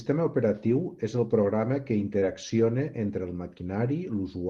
sistema operatiu és el programa que interacciona entre el maquinari, l'usuari